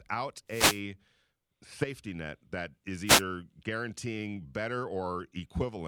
without a safety net that is either guaranteeing better or equivalent